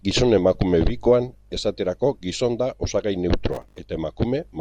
Gizon-emakume bikoan, esaterako, gizon da osagai neutroa, eta emakume